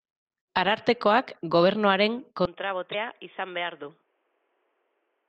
Arartekoak Gobernuaren kontra-boterea izan behar du.